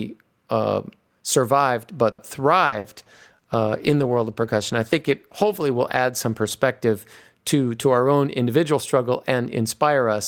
uh, survived, but thrived uh, in the world of percussion. I think it hopefully will add some perspective to, to our own individual struggle and inspire us